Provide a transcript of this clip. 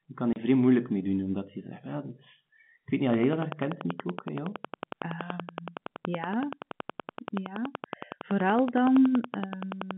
Daar kan hij vrij moeilijk mee doen, omdat hij zegt, ja, ah, dat is... Ik weet niet, had jij dat herkent, Mieke, ook, jou? Ehm, ja. Ja. Vooral dan... Ehm,